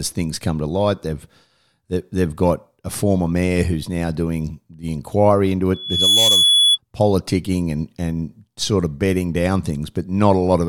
as things come to light. They've they've got a former mayor who's now doing the inquiry into it. There's a lot of politicking and, and sort of bedding down things, but not a lot of